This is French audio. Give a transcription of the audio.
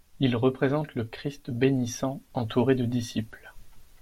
Il représente le Christ bénissant entouré de disciples.